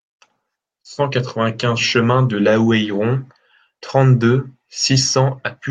cent quatre-vingt-quinze chemin de l'Aoueilleron, trente-deux, six cents à